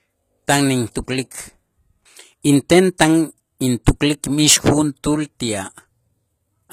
tan intuklik, inten tan intuklik mix juntuul ti a'-a'lo'